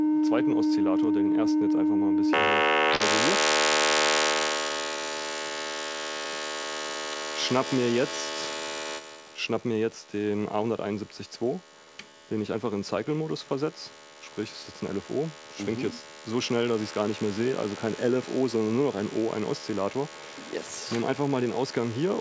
zweiten Oszillator, der den ersten jetzt einfach mal ein bisschen reguliert. Schnapp mir jetzt schnapp mir jetzt den A171-2, den ich einfach in Cycle-Modus versetze. Sprich, es ist jetzt ein LFO, schwingt mhm. jetzt so schnell, dass ich es gar nicht mehr sehe. Also kein LFO, sondern nur noch ein O, ein Oszillator. Yes. Nimm einfach mal den Ausgang hier